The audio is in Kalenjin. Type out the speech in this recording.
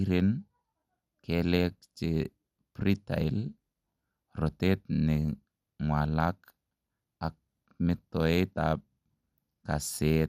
keleek chebritlle, rotet nekeng'walak ak metoet ab kaseet